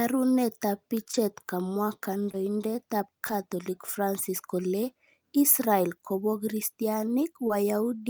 Aroruneetab Picheet, kamwaa kandoindet ab catholic Francis kole, Israel koboo kristyaniik , wayaudiek